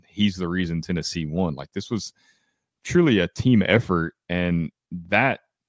he's the reason Tennessee won. Like this was – truly a team effort, and that